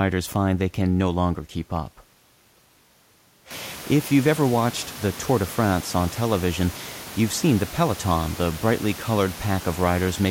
riders find they can no longer keep up. If you've ever watched the Tour de France on television, you've seen the peloton, the brightly colored pack of riders